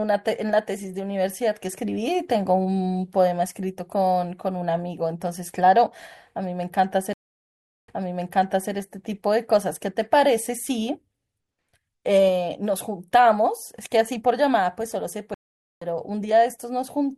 una te- en la tesis de universidad que escribí, tengo un poema escrito con, con un amigo. Entonces, claro, a mí me encanta hacer este tipo de cosas. ¿Qué te parece? Sí. eh, nos juntamos, es que así por llamada pues solo se puede pero un día de estos nos